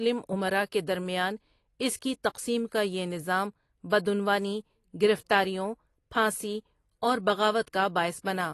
امرا کے درمیان اس کی تقسیم کا یہ نظام بدعنوانی، گرفتاریوں، پھانسی اور بغاوت کا باعث بنا۔